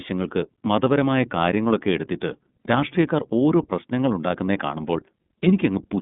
ആവശ്യങ്ങൾക്ക് മതപരമായ കാര്യങ്ങളൊക്കെ എടുത്തിട്ട് രാഷ്ട്രീയക്കാർ ഓരോ പ്രശ്നങ്ങൾ ഉണ്ടാക്കുന്നേ കാണുമ്പോൾ എനിക്കങ്ങ്